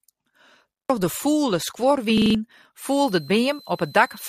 Troch de fûle skuorwinen foel de beam op it dak